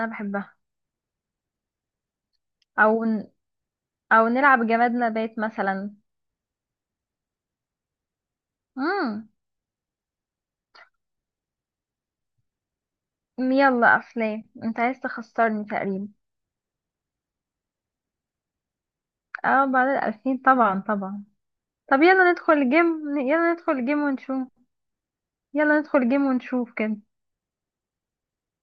انا بحبها او ن- او نلعب جماد نبات مثلا امم يلا افلام انت عايز تخسرني تقريبا اه بعد الألفين طبعا طبعا طب يلا ندخل جيم يلا ندخل جيم ونشوف يلا ندخل جيم ونشوف كده